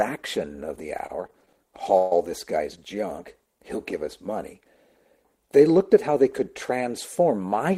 transaction of the hour, haul this guy's junk, he'll give us money, they looked at how they could transform my